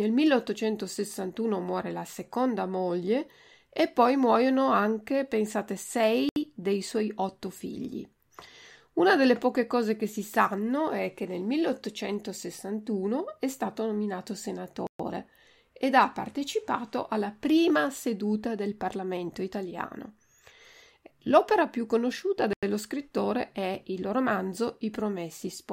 nel 1861 muore la seconda moglie e poi muoiono anche, pensate, sei dei suoi otto figli. Una delle poche cose che si sanno è che nel 1861 è stato nominato senatore ed ha partecipato alla prima seduta del Parlamento italiano. L'opera più conosciuta dello scrittore è il romanzo I promessi